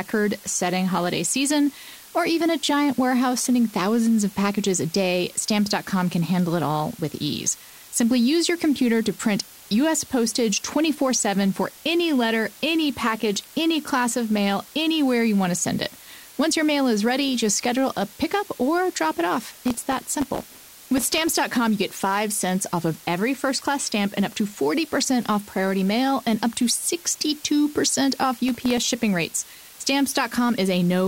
record setting holiday season, or even a giant warehouse sending thousands of packages a day, stamps.com can handle it all with ease. Simply use your computer to print US postage 24 7 for any letter, any package, any class of mail, anywhere you want to send it. Once your mail is ready, just schedule a pickup or drop it off. It's that simple. With stamps.com, you get 5 cents off of every first class stamp and up to 40% off priority mail and up to 62% off UPS shipping rates. Stamps.com is a no